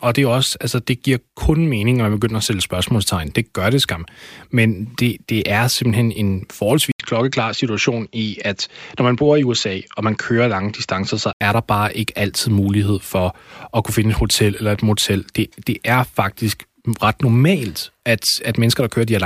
og det er også, altså det giver kun mening, når man begynder at sælge spørgsmålstegn. Det gør det skam. Men det, det er simpelthen en forholdsvis klokkeklar situation i, at når man bor i USA, og man kører lange distancer, så er der bare ikke altid mulighed for at kunne finde et hotel eller et motel. Det, det er faktisk ret normalt, at, at mennesker, der kører de her